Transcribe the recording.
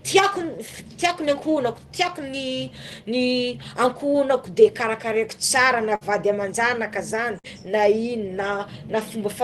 tiako ny ankohonako tiako ny ny ankohonako de karakaraiko tsara na vady amanjanaka zagny na ignogna na fomba fa